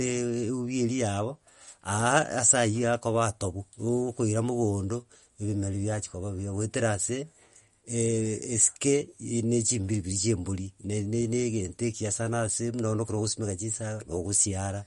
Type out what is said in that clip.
sike ne chibiribiri chie ebori. Ne. nee engento ekinya sana. ase buna ogosimeka chinsaga no ogosiara